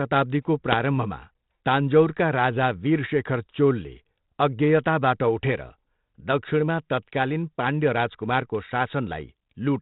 शताब्दीको प्रारम्भमा तान्जोरका राजा वीरशेखर चोलले अज्ञेयताबाट उठेर दक्षिणमा तत्कालीन पाण्ड्य राजकुमारको शासनलाई लुटे।